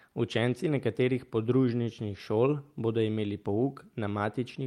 Učenci nekaterih podružničnih šol bodo imeli pouk na matičnih